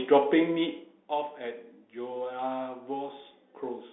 dropping me off at Close